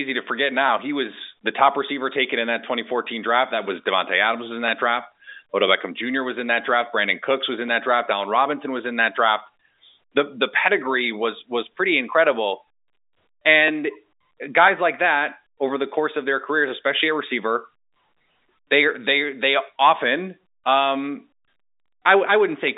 easy to forget now he was the top receiver taken in that 2014 draft that was Davante Adams was in that draft Odell Beckham Jr was in that draft Brandin Cooks was in that draft Allen Robinson was in that draft the the pedigree was was pretty incredible and uh, guys like that over the course of their careers, especially a receiver, they they they often um I, w- I wouldn't say